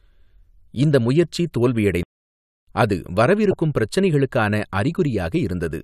இந்த முயற்சி தோல்வியடைந்தாலும், அது வரவிருக்கும் பிரச்சினைகளுக்கான அறிகுறியாக இருந்தது.